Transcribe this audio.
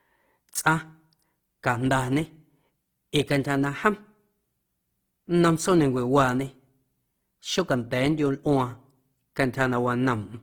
tsꞌaⁿ cajndañe ee cantyja na jom nnom tsjoomnancuewaañe xocanda̱a̱ nntiomlꞌuaaⁿ cantyja na wanoomꞌm